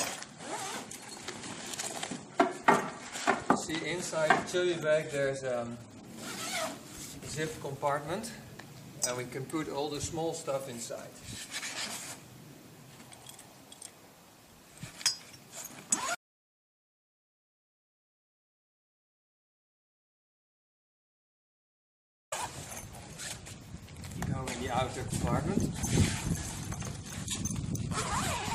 inside the Chubby bag there's um, a zip compartment and we can put all the small stuff inside. go in the outer compartment.